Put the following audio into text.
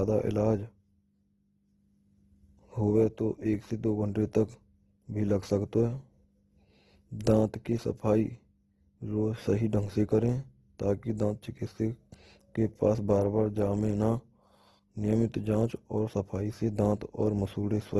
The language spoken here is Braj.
jyaada ilaaj hyoo to ek se do ghante tak bhee lag sakato hay. Daant kee saphaee roj sahi dhang se kare. Chikitsakon ke paas baar-baar jaamee na. Aur niyamat jaanch aur saphaee se daant aur masoode